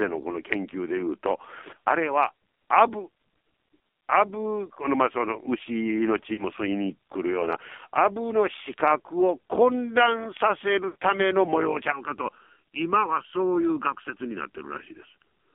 でのこの研究でいうとあれはアブアブこのまあその牛の血も吸いに来るようなアブの視覚を混乱させるための模様ちゃうかと今はそういう学説になってるらしいです。